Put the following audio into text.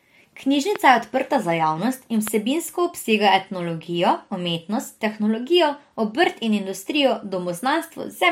Knjižnica je odprta za javnost in vsebinsko obsega etnologijo, umetnost, tehnologijo, obrt in industrijo, domoznanstvo,